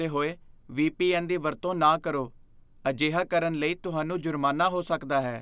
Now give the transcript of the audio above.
ਹੋਏ V. P. N. ਦੀ ਵਰਤੋਂ ਨਾ ਕਰੋ। ਅਜਿਹਾ ਕਰਨ ਲਈ ਤੁਹਾਨੂੰ ਜੁਰਮਾਨਾ ਹੋ ਸਕਦਾ ਹੈ।